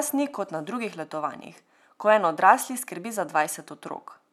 ni kot na drugih letovanjih, ko en odrasli skrbi za dvajset otrok.